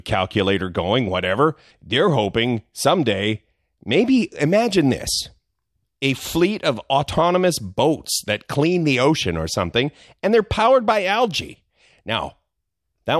calculator going, whatever. They're hoping someday, maybe imagine this a fleet of autonomous boats that clean the ocean or something, and they're powered by algae. Now, that